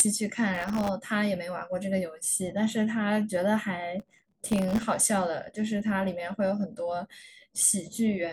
起去看，然后他也没玩过这个游戏，但是他觉得还挺好笑的，就是它里面会有很多喜剧元